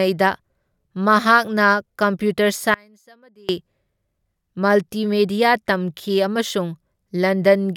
ꯃꯍꯥꯛꯅ computer multimedia ꯇꯝꯈꯤ ꯑꯃꯁꯨꯨꯡ ꯂꯟꯗꯟꯒꯤ